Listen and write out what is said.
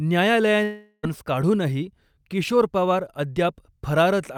न्यायालयाने समन्स काढूनही किशोर पवार अद्याप फरारच